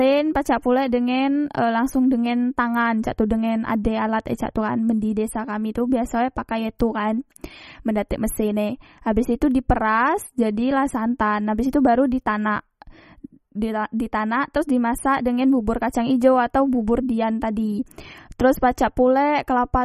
mesen pacak pulek dengen e langsong dengen tangan cak itu dengen ade alat e cak tu kan men di desa kami tu biasoe pakai itu kan men dak tek mesin e habis itu diperas jadilah santan nah abes itu baru di tanak di la ditanak teros dimasak dengen bubur kacang ijo atau bubur dian tadi teros pacak pulek kelapa